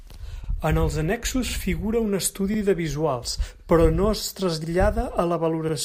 En els annexos figura un estudi de visuals, però no es trasllada a la valoració